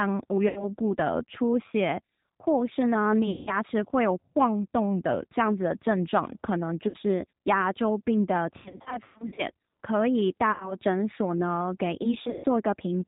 常无缘无故的出血，或是呢，你牙齿会有晃动的这样子的症状，可能就是牙周病的潜在风险。可以到诊所呢，给医师做一个评